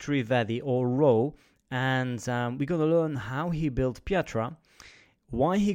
Trivedi or Ro, and um, we're going to learn how he built Pietra, why he